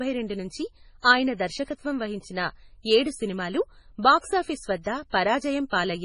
తొంభైరెండు నుంచి ఆయన దర్శకత్వం వహించిన ఏడు సినిమాలు బాక్సాఫీస్ వద్ద పరాజయం పాలయ్యాయి.